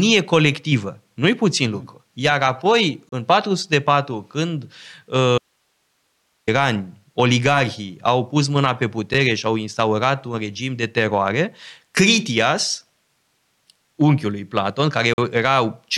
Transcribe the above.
colectivă. Nu-i puțin lucru. Iar apoi, în 404, când tirani, oligarhii, au pus mâna pe putere și au instaurat un regim de teroare, Critias, unchiul lui Platon, care era cel